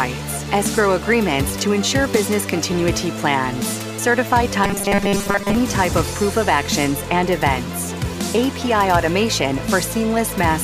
rights. Escrow agreements to ensure business continuity plans. Certified timestamping for any type of proof of actions and events. API automation for seamless mass